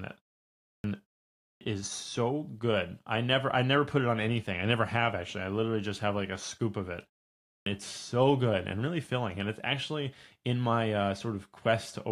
it, and it is so good. I never I never put it on anything. I never have actually. I literally just have like a scoop of it. it's so good and really filling. And it's actually in my uh, sort of quest to